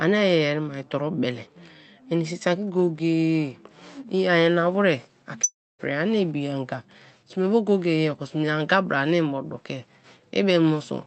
ani iferi ma i toru bele; ini si saki go-go-e a nyana wer a ke priai, ani ibi anga, sme bo go-go-e oko sme te ibianga ani mbo dokia, i be moso